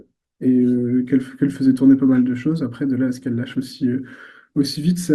et euh, qu'elle f- qu'elle faisait tourner pas mal de choses. Après, de là à ce qu'elle lâche aussi, euh, aussi vite, c'est